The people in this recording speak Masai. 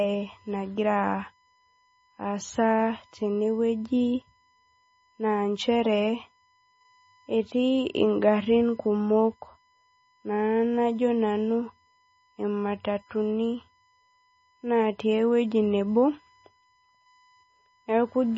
nagira asa teneweji naa nchere naa etii ngarin kumok naa najo nanu imatatuni natii eweji nebo, neeku ijo